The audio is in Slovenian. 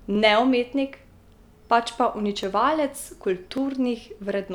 Ne umetnik, pač pa uničevalec kulturnih